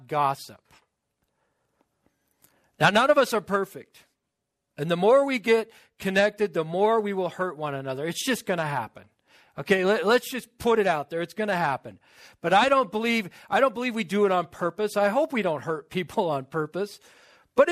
gossip. Now, none of us are perfect. And the more we get connected, the more we will hurt one another. It's just going to happen. Okay, let, us just put it out there. It's going to happen. But I don't believe I don't believe we do it on purpose. I hope we don't hurt people on purpose. But